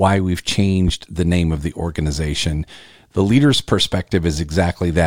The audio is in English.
why we've changed the name of the organization. The leader's perspective is exactly that